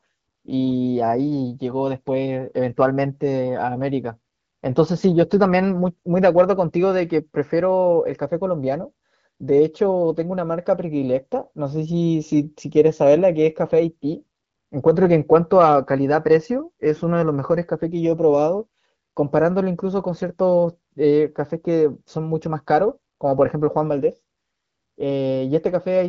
y ahí llegó después eventualmente a América. Entonces sí, yo estoy también muy, muy de acuerdo contigo de que prefiero el café colombiano. De hecho, tengo una marca predilecta, no sé si, si, si quieres saberla, que es Café Haití. Encuentro que en cuanto a calidad-precio, es uno de los mejores cafés que yo he probado, comparándolo incluso con ciertos eh, cafés que son mucho más caros, como por ejemplo Juan Valdez eh, y este café de